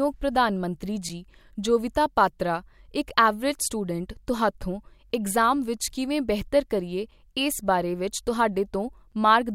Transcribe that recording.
ਪ੍ਰਧਾਨ ਮੰਤਰੀ ਜੀ ਜੋਵਿਤਾ ਪਾਤਰਾ ਇੱਕ ਐਵਰੇਜ ਸਟੂਡੈਂਟ ਤੁਹਾਥੋਂ ਇਗਜ਼ਾਮ ਵਿੱਚ ਕਿਵੇਂ ਬਿਹਤਰ ਕਰੀਏ ਇਸ ਬਾਰੇ ਵਿੱਚ ਤੁਹਾਡੇ ਤੋਂ